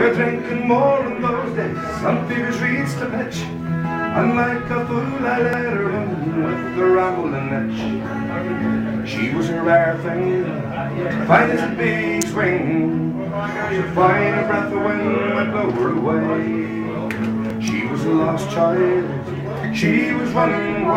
We're drinking more in those days, some fevers reads to pitch. And like a fool, I let her in with the rambling edge. She was a rare thing, finest bee's wing. So fine a breath of wind would blow her away. She was a lost child. She was running